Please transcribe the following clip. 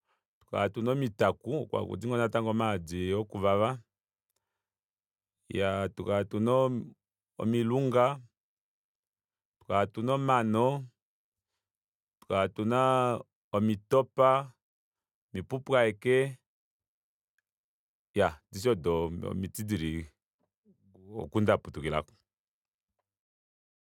kala tuna omitaku oko hakudi natango omaadi omaadi okuvava iyaa hatukala tuna omilunga hatukala tuna omano hatukala tuna omitopa omipupwaheke iya adishe odo omiti dili oku ndaputukila